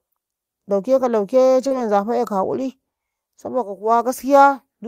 lauke ka lauke cawe nzafa'e ka saboka saboka kuwa gaskiya